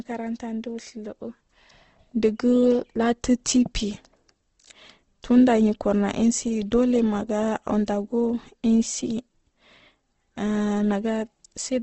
mmakaranta ɗu ɗhuzubu ɗugu katur TP tunɗa yew kuna NCE dike maga uncler go NCE an sai